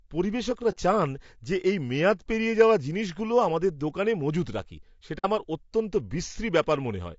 পরিবেশকরা চান, যে এই মেয়াদ পেরিয়ে যাওয়া জিনিসগুলো আমাদের দোকানে মজুত রাখি, সেটা আমার অত্যন্ত বিশ্রী ব্যাপার মনে হয়।